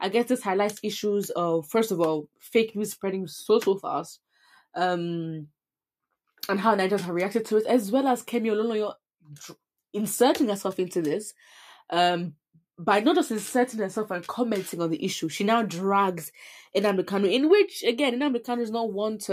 I guess this highlights issues of first of all, fake news spreading so so fast. Um, and how Nigerians have reacted to it, as well as Kemi Olunloyo inserting herself into this. Um, by not just inserting herself and commenting on the issue, she now drags Nnamdi in which, again, Nnamdi Kanu is not one